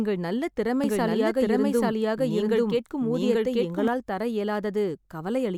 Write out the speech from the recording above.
நீங்கள் நல்ல திறமைசாலியாக இருந்தும் நீங்கள் கேட்கும் ஊதியத்தை எங்களால் தர இயலாதது கவலையளிக்கிறது.